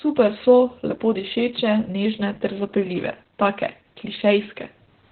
Super so, lepo dišeče, nežne ter zapeljive, take, klišejske.